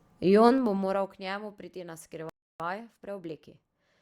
Jon bo moral k njemu priti na skrivaj, v preobleki.